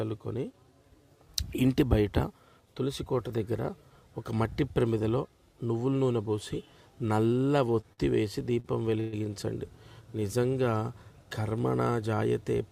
చల్లుకొని ఇంటి బయట తులసి కోట దగ్గర ఒక మట్టి ప్రమిదలో నువ్వుల నూనె పోసి నల్ల ఒత్తి వేసి దీపం వెలిగించండి నిజంగా కర్మణ జాయతే